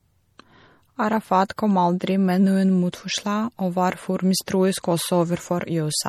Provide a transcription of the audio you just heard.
Arafat kom aldri med noen motforslag og var for mistroisk - også overfor USA.